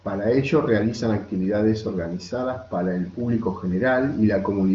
Para ello realizan actividades organizadas para el público general y la comunidad